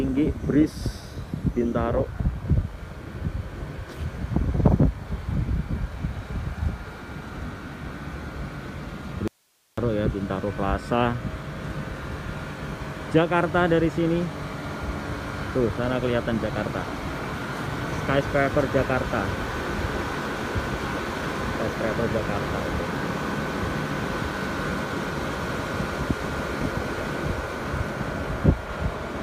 tinggi bris bintaro bris bintaro ya bintaro plaza Jakarta dari sini tuh sana kelihatan Jakarta skyscraper Jakarta skyscraper Jakarta itu.